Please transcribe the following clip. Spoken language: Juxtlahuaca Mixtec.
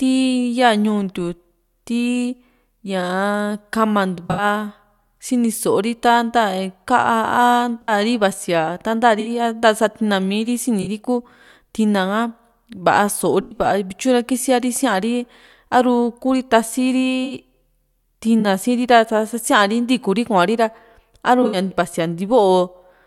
ti yaa ñuu ntiu ti´ñaa kamantua sini so´o ri ta kaá a natri vasiaa ta ntari ntasa tina miiri sini ru kuu tina ka va´a so´o ri va´a vityu ra kisiari saiaa ri aru Kuri tasi ri tina sii ri ra sa siaari ntikuri kuari ra a´ru ña vasia ntiva´o